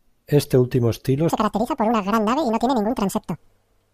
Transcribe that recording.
Este último estilo se caracteriza por una gran nave y no tiene ningún transepto.